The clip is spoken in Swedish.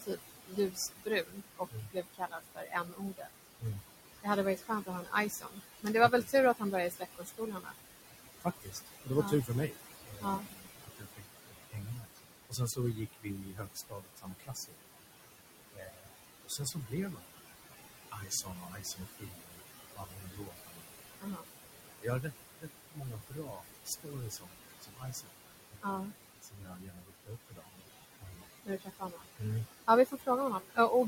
typ ljusbrun och mm. blev kallad för n-ordet. Mm. Det hade varit skönt att ha en Ison. Men det var Faktiskt. väl tur att han började i Slättgårdsskolan Faktiskt. Och det var ja. tur för mig. Eh, ja. Att jag fick, jag fick hänga med Ison. Och sen så gick vi i högstadiet samma klass ihop. Eh, och sen så blev han den här Ison och Ison och Fille och alla de här låtarna. Uh-huh. Eh, jag har rätt, rätt många bra stories om, som Ison. Eh, uh-huh. Som jag gärna vill ta upp idag med, med honom. När du träffar honom? Mm. Ja, vi får fråga honom. Eh, och